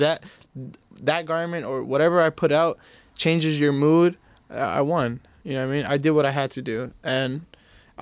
that that garment or whatever i put out changes your mood uh, i won you know what i mean i did what i had to do and